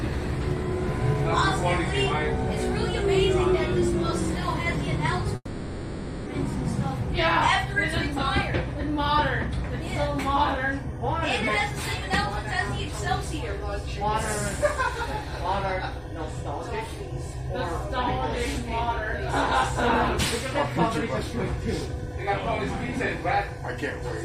They got I can't wait.